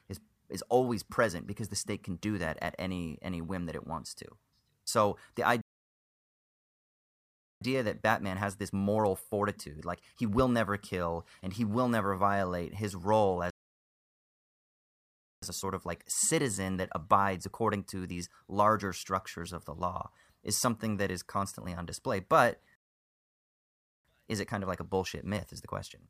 is is always present because the state can do that at any any whim that it wants to. So the idea that Batman has this moral fortitude, like he will never kill and he will never violate his role as a sort of like citizen that abides according to these larger structures of the law, is something that is constantly on display. But is it kind of like a bullshit myth, is the question.